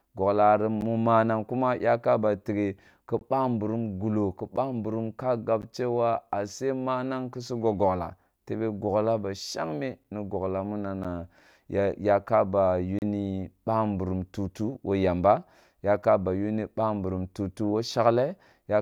gogla ri mu manag kuma ya ka ba tegher tei ba mburum gullo ki ba mburumun ka gab shewa ashe manang kisu gog gogle tebe gogla ba shabme ni gogla mi na na ya yaka ba yiwu bamaburum tutu loo yamba yaka ba iyuni bamburun tutu wo shagle